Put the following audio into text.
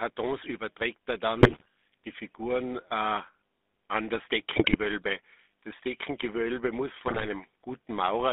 Kartons überträgt er dann die Figuren äh, an das Deckengewölbe das Deckengewölbe muss von einem guten Maurer,